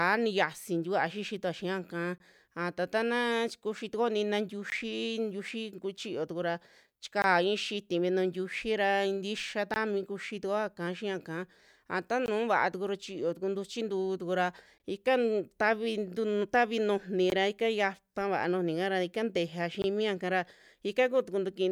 saani yiasi tikuaa xixi tua xiya ika, a ta tana chi- kuxitukuo nina tiuyi, tiuyi tuku chiyo tukura chikao i'i xiti minu tiuyira itixa tami kuyi tukuoka xii yaka. a tanu vaa tukura chiyo tuku ntuchi ntu'u tuku ra ika tavin tu tavi nujuni ra, ika yataa va'a nujuni kara ika tejea xii miakara ikaa kuu tukuntu kiintu